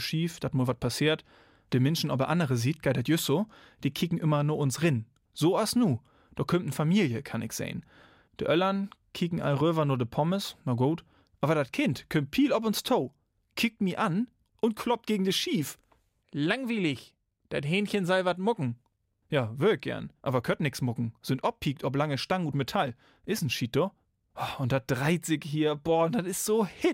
schief, dat mal was passiert. De Menschen, ob er andere sieht, geidert jüss so, die kicken immer nur uns rin. So as nu. Da kömmt Familie, kann ich sehen. De Öllern kicken all Röver nur de Pommes, na gut. Aber dat Kind kömmt Piel ob uns Toe, kickt mi an und kloppt gegen de Schief. Langweilig. Dat Hähnchen sei wat mucken. Ja, würg gern, aber könnt nix mucken. Sind obpiekt ob lange Stang und Metall. Ist ein Schied, Oh, und dat 30 hier, boah, dat is so hit,